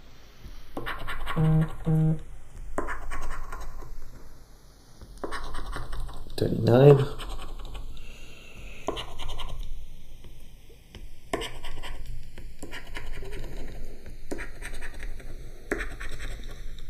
Thirty-nine.